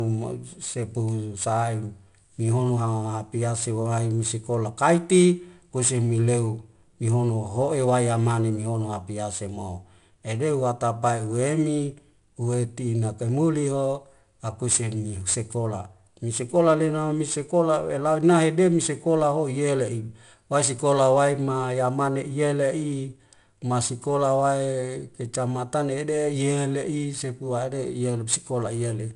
maus setu sa'aim mihono ha ha piase waraem misikola kaiti kuesembileo mihono hoyo wayamane nehono hapeyase mo. edew watapae weni uwetina nakaimuli ho akuse mi husekola misikola lenau misikola elau nae de misikola ho'o yele i waisikola waima yamane i yele i masikola wae kecamatane ede yeha le'i sepuade iyam namsikola iyale